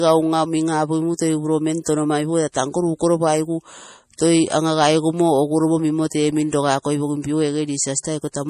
ungaa apogigui toi minomem touno minomaigu ogoo taata tanko rukoro paigu toi an agai gome mimo tee mim rogakoi pogigu tegee disaster ikoo tamu